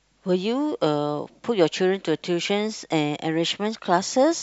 will you uh put your children to tuitions and enrichment classes